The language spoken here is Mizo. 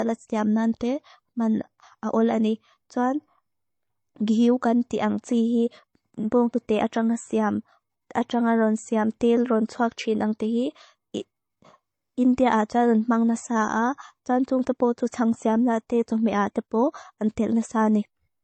salad siam nan teh man. Aul ani tuan. Ghiu ganti anchi hei bung tut teh. Acha nga siam. Acha nga ron siam. Dil ron suak chin anchi hei. India ata ron mang nasa a tuan tung tupo.